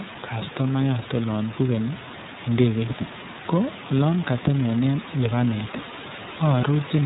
kastomayat olon bugeni Ndegeit ko oloon katemenen lipanet ii aarochini